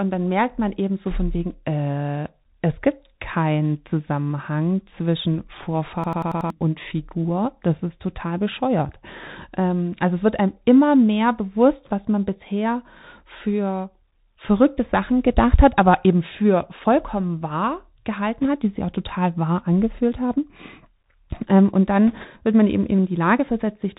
und dann merkt man eben so von wegen, äh, es gibt keinen Zusammenhang zwischen Vorfahrt und Figur. Das ist total bescheuert. Ähm, also es wird einem immer mehr bewusst, was man bisher für verrückte Sachen gedacht hat, aber eben für vollkommen wahr gehalten hat, die sich auch total wahr angefühlt haben. Ähm, und dann wird man eben in die Lage versetzt, sich